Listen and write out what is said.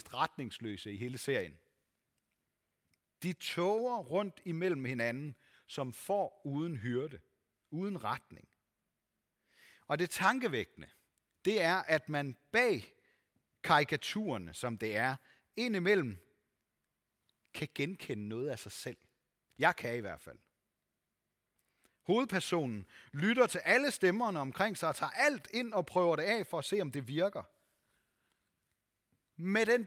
retningsløse i hele serien. De tåger rundt imellem hinanden, som får uden hyrde, uden retning. Og det tankevækkende, det er, at man bag karikaturerne, som det er, indimellem kan genkende noget af sig selv. Jeg kan i hvert fald. Hovedpersonen lytter til alle stemmerne omkring sig og tager alt ind og prøver det af for at se, om det virker. Med den